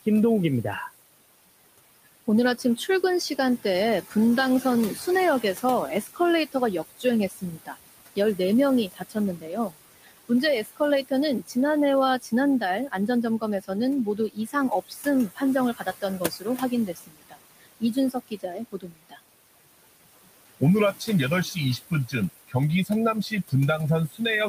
김동욱입니다. 오늘 아침 출근 시간대에 분당선 순회역에서 에스컬레이터가 역주행했습니다. 14명이 다쳤는데요. 문제 에스컬레이터는 지난해와 지난달 안전점검에서는 모두 이상 없음 판정을 받았던 것으로 확인됐습니다. 이준석 기자의 보도입니다. 오늘 아침 8시 20분쯤 경기 성남시 분당선 순회역